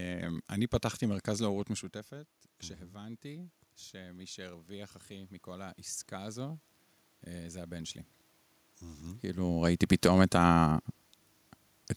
אה, אני פתחתי מרכז להורות משותפת, mm-hmm. כשהבנתי שמי שהרוויח הכי מכל העסקה הזו, זה הבן שלי. Mm-hmm. כאילו, ראיתי פתאום את ה...